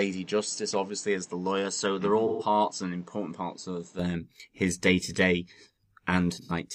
Lady Justice, obviously, as the lawyer, so they're mm-hmm. all parts and important parts of um, his day to day and night